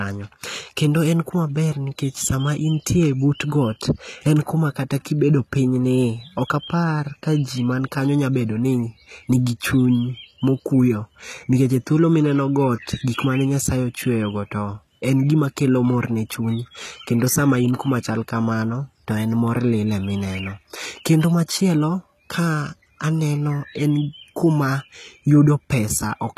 kanyo. Kendo en kuma ber nikech sama intie but got, en kuma kata kibedo pinyni, okapar ka ji man kanyo nya bedo ni nigi chuny mokuyo, nikech thuolo mineno got, gik mane Nyasaye ochweyogo to en gima kelo mor ne chuny, kendo sama in kuma chal kamano, to en mor lilo emi neno. Kendo machielo, ka aneno en kuma yudo pesa ok